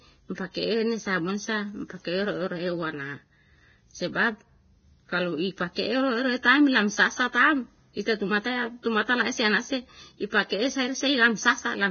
pake'e ne sabon sa pake e ua na sebab i kalo i pake ero ero e tam lam sa asa taa'm ite tuma tae tu mata la ese ana ese ipa ke'e saer sei lam sasa lam